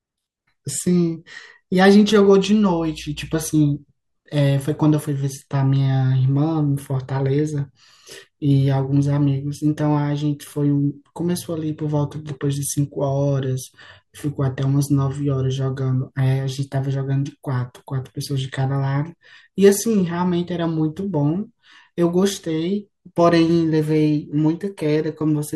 sim. E a gente jogou de noite, tipo assim, é, foi quando eu fui visitar minha irmã em Fortaleza e alguns amigos. Então a gente foi, um- começou ali por volta depois de cinco horas, ficou até umas nove horas jogando. É, a gente tava jogando de quatro, quatro pessoas de cada lado. E assim, realmente era muito bom. Eu gostei, porém levei muita queda, como você